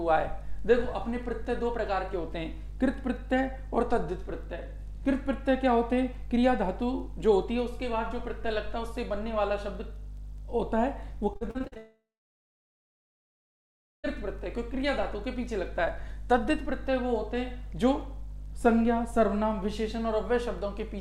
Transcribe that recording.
हुआ है देखो अपने प्रत्यय दो प्रकार के होते हैं कृत प्रत्यय और तद्धित प्रत्यय कृत प्रत्यय क्या होते हैं क्रिया धातु जो होती है उसके बाद जो प्रत्यय लगता है उससे बनने वाला शब्द होता है वो कृदंत प्रत्यय क्योंकि क्रिया धातु के पीछे लगता है तद्दित प्रत्यय वो होते हैं जो संज्ञा सर्वनाम विशेषण और अव्यय शब्दों के पीछे